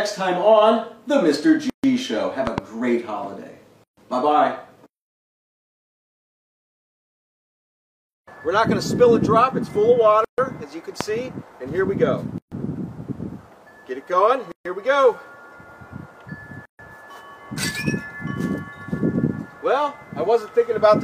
next time on The Mr. G Show. Have a great holiday. Bye-bye. We're not going to spill a drop. It's full of water, as you can see. And here we go. Get it going. Here we go. Well, I wasn't thinking about the